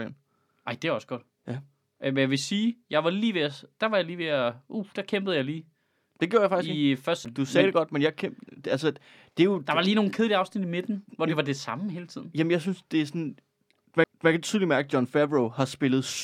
Ej, det er også godt. Ja. Uh, Men jeg vil sige, jeg var lige ved at, der var jeg lige ved at, uh, der kæmpede jeg lige Det gjorde jeg faktisk ikke. i første Du sagde Men det godt, men jeg kæmpede, Altså, det er jo... Der var lige nogle kedelige afsnit i midten, hvor det var det samme hele tiden. Jamen, jeg synes, det er sådan... Man kan tydeligt mærke, at John Favreau har spillet